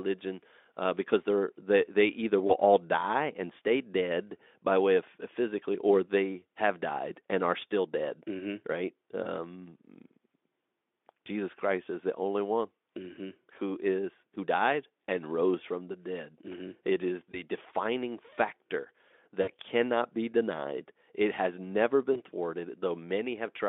religion. Uh, because they're they, they either will all die and stay dead by way of uh, physically, or they have died and are still dead, mm-hmm. right? Um, Jesus Christ is the only one mm-hmm. who is who died and rose from the dead. Mm-hmm. It is defining factor that cannot be denied. It has never been thwarted, though many have